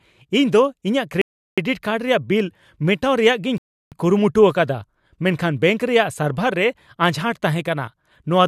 ᱤᱧ ᱫᱚ ᱤᱧᱟᱜ ᱠᱨᱮᱰᱤᱴ ᱠᱟᱨᱰ ᱨᱮᱭᱟᱜ ᱵᱤᱞ ᱢᱮᱴᱟᱣ ᱨᱮᱭᱟᱜᱤᱧ ᱠᱩᱨᱩᱢᱩᱴᱩ ᱟᱠᱟᱫᱟ ᱢᱮᱱᱠᱷᱟᱱ ᱵᱮᱝᱠ ᱨᱮᱭᱟᱜ ᱥᱟᱨᱵᱷᱟᱨ ᱨᱮ ᱟᱡᱷᱟᱴ ᱛᱟᱦᱮᱠᱟᱱᱟ ᱾ ᱱᱚᱣᱟ